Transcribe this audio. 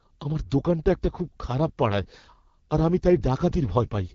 আমার দোকানটা একটা খুব খারাপ পাড়ায়, আর আমি তাই ডাকাতির ভয় পাই।